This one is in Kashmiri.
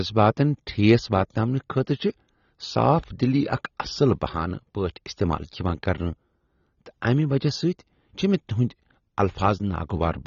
جذباتن ٹھیس واتاونہٕ خٲطرٕ چھ صاف دلی اکھ اصل بہانہٕ پٲٹھۍ استعمال یوان کرنہٕ تہٕ امی وجہ سۭتۍ چھ مےٚ تہنٛدۍ الفاظ ناگوار